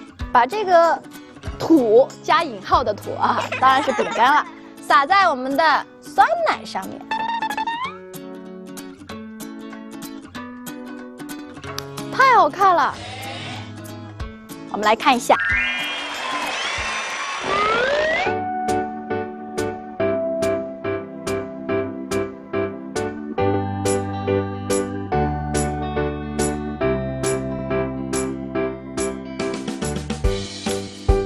把这个“土”加引号的“土”啊，当然是饼干了，撒在我们的酸奶上面，太好看了。我们来看一下。